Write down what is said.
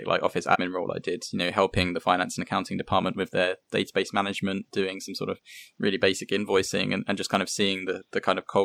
like office admin role I did, you know, helping the finance and accounting department with their database management, doing some sort of really basic invoicing and, and just kind of seeing the, the kind of cogs